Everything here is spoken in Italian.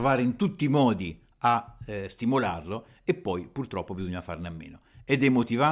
Provare in tutti i modi a eh, stimolarlo e poi purtroppo bisogna farne a meno. È demotivante,